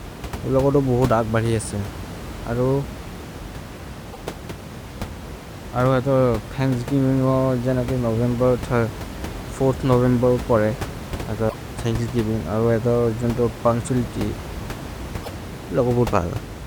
येह् लोगोदो बहुत् आग् बर्हि हसे। अरो हेतर् थन्क्स्गिविन्ग् होइ, जन के नोवेम्बेर्, फोर्थ् नोवेम्बेर् परे। हेतर् थन्क्स्गिविन्ग्, अरो हेतर् जुन्तो पुन्च्तुअलित्य् लोगो बहुत् बहुत् आग्।